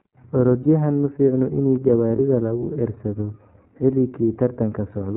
Orodhyahan maficno ini gawaridha lakuersadho xiliki taratanka soocdo.